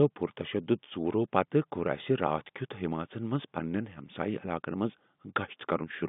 پُر تشدُد ژورو پتہٕ کور اسِہ راتھ کِیُت جمٲژن منٛز پننٮ۪ن ہمسایِہ علاقن منز گشت کرُن شروع